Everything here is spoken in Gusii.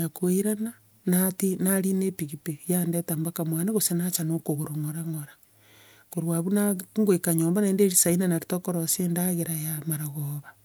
koirana, nati- narina epikipiki, yandenta mpaka mwane gose nacha na okogoro ng'ora ng'ora. Korwa abwo. ngoika nyomba, saa nne naria tokorosia endagera ya marogoba.